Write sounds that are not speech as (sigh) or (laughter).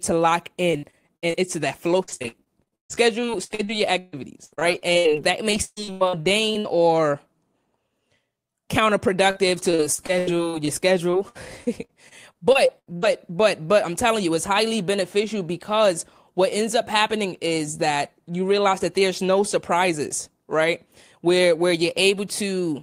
to lock in and into that flow state. Schedule schedule your activities, right? And that may seem mundane or counterproductive to schedule your schedule. (laughs) But but but but I'm telling you, it's highly beneficial because what ends up happening is that you realize that there's no surprises, right? Where where you're able to